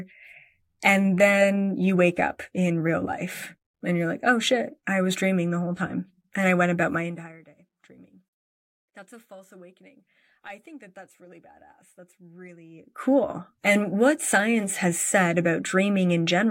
And then you wake up in real life and you're like, oh shit, I was dreaming the whole time. And I went about my entire day dreaming. That's a false awakening. I think that that's really badass. That's really cool. And what science has said about dreaming in